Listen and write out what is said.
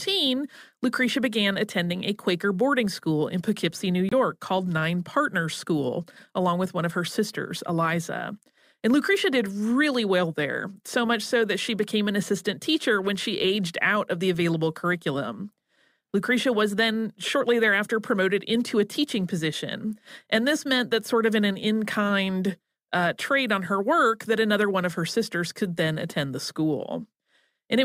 13, Lucretia began attending a Quaker boarding school in Poughkeepsie, New York, called Nine Partners School, along with one of her sisters, Eliza. And Lucretia did really well there, so much so that she became an assistant teacher when she aged out of the available curriculum. Lucretia was then shortly thereafter promoted into a teaching position. And this meant that, sort of in an in kind uh, trade on her work, that another one of her sisters could then attend the school. And it